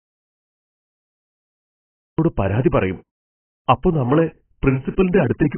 കളിയാക്കണ്ട. ടീച്ചറോട് പരാതി പറയും, അപ്പൊ നമ്മളെ പ്രിൻസിപ്പലിന്റെ അടുത്തേക്ക്